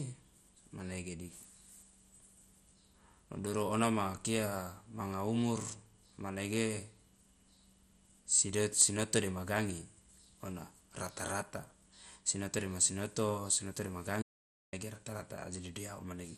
sokomanege dika lo duru ona ma kia manga umur manege sinoto dema gange ona rata rata sinoto dema sinoto sinoto dema gange manege rata rata aje dodiawo manege